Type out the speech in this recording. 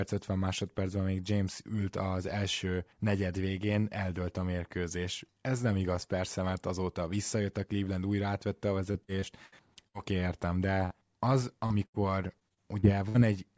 perc 50 másodpercben még James ült az első negyed végén, eldőlt a mérkőzés. Ez nem igaz persze, mert azóta visszajött a Cleveland, újra átvette a vezetést, oké, okay, értem, de az, amikor ugye van egy